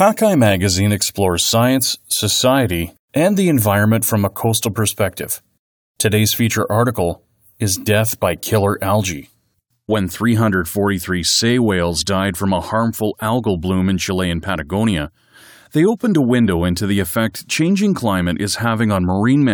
Hakai Magazine explores science, society, and the environment from a coastal perspective. Today's feature article is Death by Killer Algae. When 343 sei whales died from a harmful algal bloom in Chilean Patagonia, they opened a window into the effect changing climate is having on marine